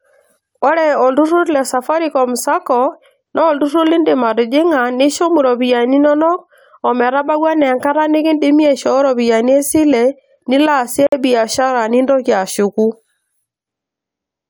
Ore olturrur le safaricom sacco naa olturrur lindim atijing'a nishum iropiyani inonok ometabau enaa enkata nikindimi aishoo iropiyiani esile nilo aasie biashara nintoki ashuku.